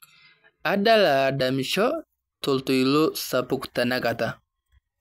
adala adamisho toltoilo sapuk tenakata